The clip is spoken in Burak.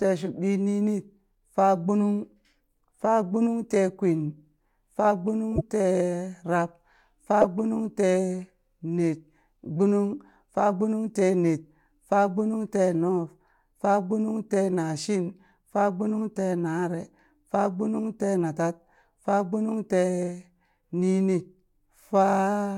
farabteeshubdininit. fagbunung, fagbunungteekwin, fagbunungteerab, fagbunungteenet gbunung, fagbunungteened, fagbunungteenub, fagbunungteenashin, fagbunungteenare, fagbunungteenatad, fagbunungteeninit, faa